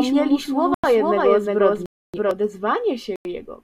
wspomnieliśmy mu słowa jednego o zbrodni, odezwanie się jego